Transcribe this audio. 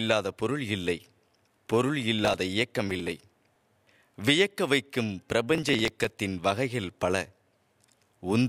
இல்லாத பொருள் இல்லை பொருள் இல்லாத இயக்கம் இல்லை வியக்க வைக்கும் பிரபஞ்ச இயக்கத்தின் வகைகள் பல உந்து